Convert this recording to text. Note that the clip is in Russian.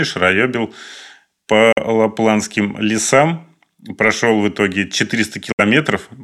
шароебил по лапланским лесам, прошел в итоге 400 километров,